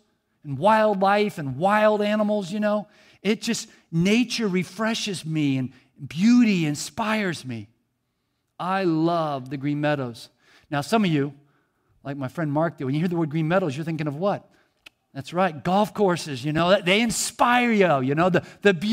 and wildlife and wild animals, you know. It just, nature refreshes me and beauty inspires me. I love the green meadows. Now, some of you, like my friend Mark when you hear the word green meadows, you're thinking of what? That's right. Golf courses, you know, they inspire you, you know, the, the